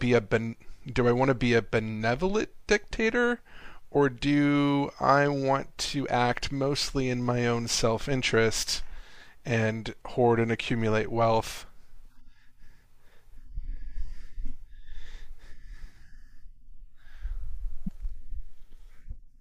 be a ben- do I want to be a benevolent dictator, or do I want to act mostly in my own self-interest and hoard and accumulate wealth